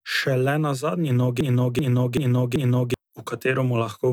Šele na zadnji nogi v katero mu lahko